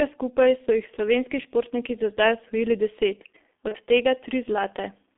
skupaj so jih slovenski športniki za zdaj osvojili deset, tega tri zlate.